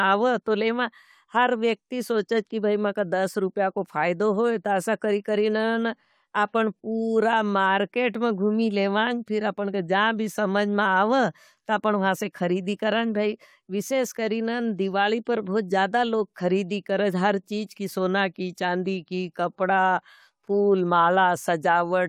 रुपया, अपन भाव पूछा, दुकान